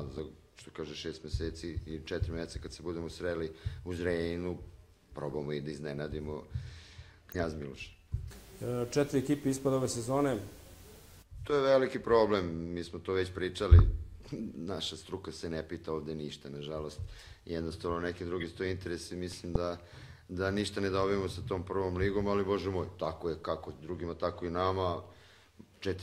za, što kaže šest meseci i četiri meseca kad se budemo sreli u Zrejinu, probamo i da iznenadimo Knjaz Miloš. E, četiri ekipe ispod ove sezone. To je veliki problem, mi smo to već pričali, naša struka se ne pita ovde ništa, nažalost. Jednostavno, neke druge stoje interese, mislim da da ništa ne dobijemo sa tom prvom ligom, ali bože moj, tako je kako drugima, tako i nama. Četiri